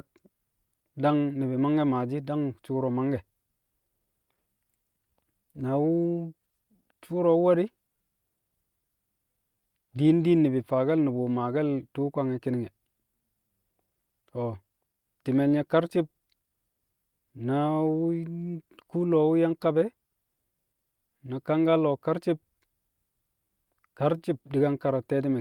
Dang ni̱bi̱ mangke̱ maashi̱ dang shu̱u̱ro̱ mange̱. Na wu̱- tu̱u̱ro̱ we̱ di̱ diin diin ni̱bi̱ faake̱l nu̱bu̱ maa tu̱u̱ kwange̱ ki̱ni̱ng e̱ To̱, ti̱me̱l nye̱ karci̱b na wu̱ kuu- lo̱o̱ wu̱ yang kab e̱ na kangka lo̱o̱ karci̱b, karci̱b di̱ ka nkara. Te̱ti̱me̱.